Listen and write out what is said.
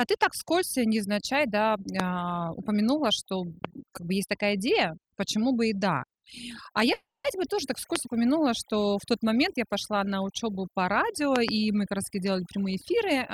ты так вскользь, э, невзначай, да, а, упомянула, что как бы есть такая идея, почему бы и да. А я тебе тоже так вскользь упомянула, что в тот момент я пошла на учебу по радио, и мы как раз таки делали прямые эфиры